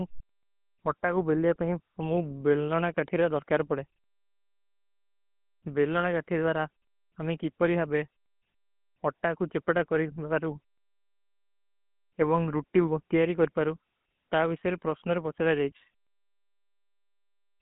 ଅଟା କୋ ବେଲନା ପାହିଂ ଅମୁ ବେଲନା କଥୀର କା ଦର୍କାର ପଡେ। ବେଲନା କଥୀର ବାରା ଅମେଂ କିପରୀ ହାବେ ଅଟା କୋ ଚେପଡା କରୀ ବାର। ଏବଂଗ ରୂଟ୍ଟୀ ବନିଯା ପାହିଂ କରୀ ପାର। ତା ଵିଶ୍ଯଲ ପ୍ରୋସ୍ଟନର ପଚ୍ଚର ରହେ ହୈ।